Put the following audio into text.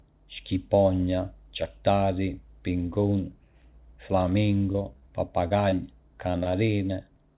shqiponja, jaktari, pingun, flamingo, papagall, kanarinë,